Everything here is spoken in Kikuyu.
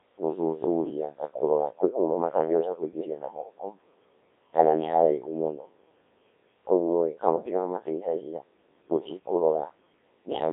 gũthuthuria na kũrora, gwĩ kũmwe matangĩhota kũingĩria na moko kana nĩ haraihu mũno. Kwoguo rĩ, kamũtĩ kamateithagia gũthiĩ kũrora nĩ ha